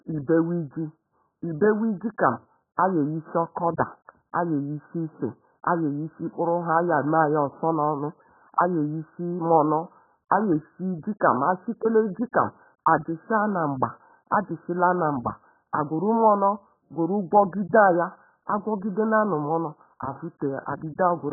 ibewiji ibewiji kam azi yisha okada yisi ese ayiyisi munor ayeshie ji kem ashiekwele iji kam ajisa nu amgba ajisala nu amgbe agweru monor gwogidayan agwogide neya nu monor agwera